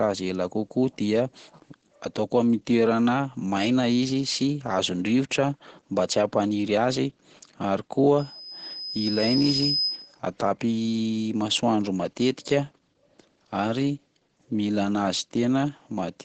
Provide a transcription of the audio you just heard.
azy ela kokoa dia ataoko amin'ny toerana maina izy sy azon-drivotra mba tsy hampaniry azy, ary koa ilaina izy atapy masoandro matetika ary mila an'azy tena madio